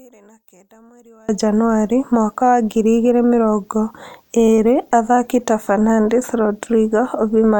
ĩrĩ na kenda mweri wa Januarĩ mwaka wa ngiri igĩrĩ mĩrongo ĩrĩ athaki ta Fernandes, Rodrigo,